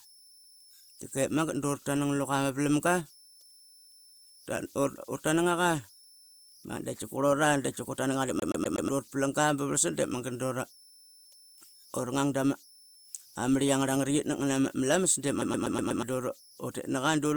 Dip magat durangang da ma marlitk ia ngarangaritki nak ngan ma lamas dutungra